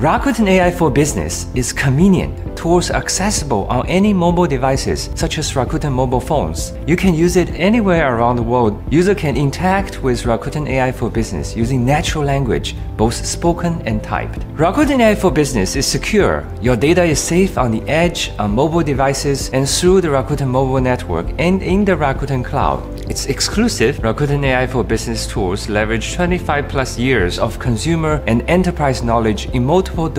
Rakuten AI for Business is convenient tools accessible on any mobile devices, such as Rakuten mobile phones. You can use it anywhere around the world. User can interact with Rakuten AI for Business using natural language, both spoken and typed. Rakuten AI for Business is secure. Your data is safe on the edge, on mobile devices, and through the Rakuten mobile network and in the Rakuten cloud. Its exclusive Rakuten AI for Business tools leverage 25 plus years of consumer and enterprise knowledge in multiple